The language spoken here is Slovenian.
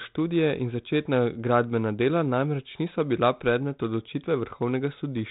študije in začetna gradbena dela namreč niso bila predmet odločitve vrhovnega sodišča.